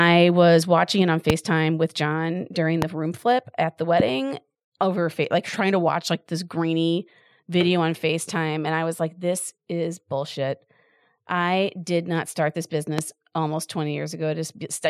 I was watching it on FaceTime with John during the room flip at the wedding over fa- like trying to watch like this grainy video on FaceTime. And I was like, this is bullshit. I did not start this business almost 20 years ago to,